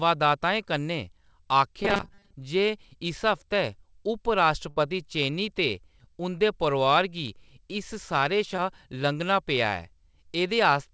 संवाददाताएं कन्नै आखेआ जे इस हफ्तै उपराष्ट्रपति चेनी ते उंʼदे परोआर गी इस सारे शा लंघना पेआ ऐ, एह्‌‌‌दे आस्तै